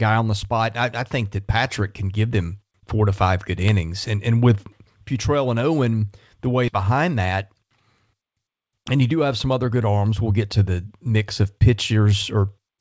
guy on the spot. I, I think that Patrick can give them four to five good innings. And, and with Futrell and Owen, the way behind that. And you do have some other good arms. We'll get to the mix of pitchers or,